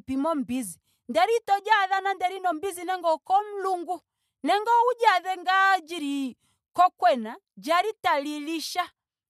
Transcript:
thipimo ombinzi. ndele itoli adha nando lina ombinzi nenge okomulungu. nenge ouli adhe kokwena. kwali tali li sha.